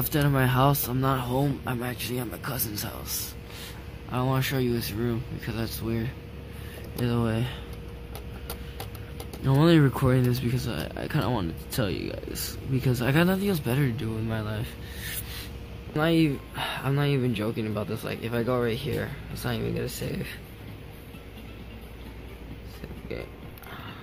left it in my house. I'm not home. I'm actually at my cousin's house. I don't want to show you his room because that's weird. Either way, I'm only recording this because I, I kind of wanted to tell you guys because I got nothing else better to do in my life. I'm not even, I'm not even joking about this. Like, if I go right here, it's not even gonna save. Okay.